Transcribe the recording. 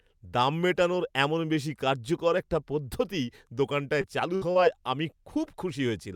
দাম মেটানোর এমন বেশি কার্যকর একটা পদ্ধতি দোকানটায় চালু হওয়ায় আমি খুব খুশি হয়েছিলাম।